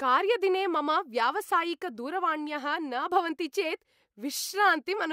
कार्यदिने मम व्यावसायिकदूरवाण्यः न भवन्ति चेत् विश्रान्तिम्